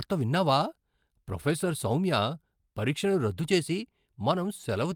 వార్త విన్నావా? ప్రొఫెసర్ సౌమ్య పరీక్షను రద్దు చేసి, మనం సెలవు